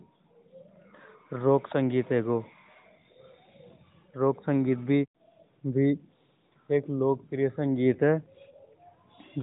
रॉक संगीत हेगो रॉक संगीत भी एक लोकप्रिय संगीत हे गो